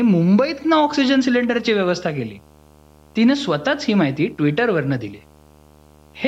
मुंबईतनं oxygen सिलेंडरची व्यवस्था केली तिनं स्वतःच ही माहिती ट्विटरवरनं दिली हे